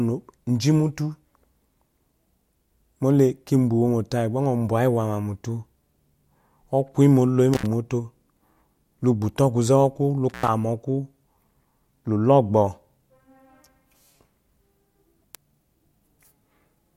mutu mwle kibwa iwomotayi ba ngo bwayi wama mutu ɔkuyimal doyi omoto lugbito okuze wu oku lukama awku lolo ogbo